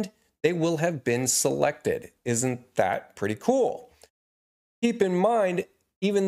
they will have been selected. Isn't that pretty cool? Keep in mind, even